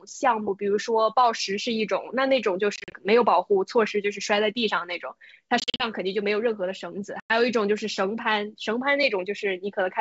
项目，比如说暴食是一种，那那种就是没有保护措施，就是摔在地上那种，他身上肯定就没有任何的绳子；还有一种就是绳攀，绳攀那种就是你可能看